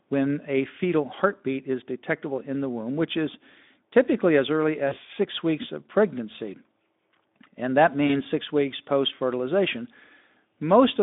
when a fetal heartbeat is detectable in the womb, which is typically as early as six weeks of pregnancy. And that means six weeks post fertilization. Most of